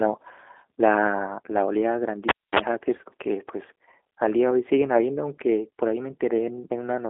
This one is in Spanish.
la, la, la oleada grandísima de hackers, que pues al día de hoy siguen habiendo, aunque por ahí me enteré en, en una